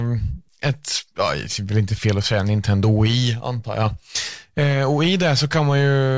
ett ja, det är väl inte fel att säga Nintendo Wii antar jag. Eh, och i det så kan man ju,